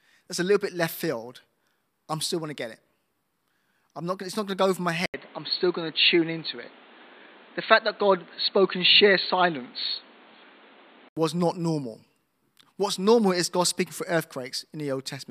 that's a little bit left field, I'm still going to get it. I'm not, it's not going to go over my head. I'm still going to tune into it. The fact that God spoke in sheer silence was not normal. What's normal is God speaking through earthquakes in the Old Testament.